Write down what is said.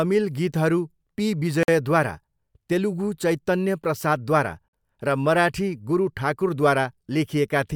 तमिल गीतहरू पी विजयद्वारा, तेलुगु चैतन्य प्रसादद्वारा र मराठी गुरु ठाकुरद्वारा लेखिएका